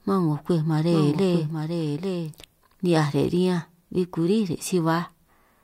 mán 'ngo kwej mare lé ni'hiaj re' riñanj bin kurí re' si baaj